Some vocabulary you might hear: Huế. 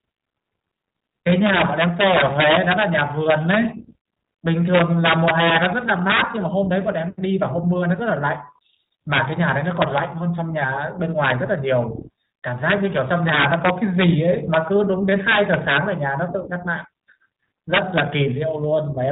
cái nhà bọn em thuê ở Huế nó là nhà vườn đấy bình thường là mùa hè nó rất là mát nhưng mà hôm đấy bọn em đi vào hôm mưa nó rất là lạnh mà cái nhà đấy nó còn lạnh hơn trong nhà bên ngoài rất là nhiều cảm giác như kiểu trong nhà nó có cái gì ấy mà cứ đúng đến 2 giờ sáng là nhà nó tự tắt mạng rất là kỳ diệu luôn và em